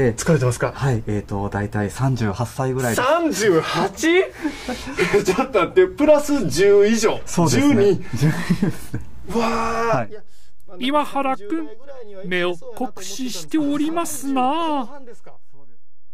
て疲れてますかはいえっ、ー、と大体十八歳ぐらいです 38? ちょっと待ってプラス十以上そうですね十二。ですねわあ、はい、岩原君目を酷使しておりますな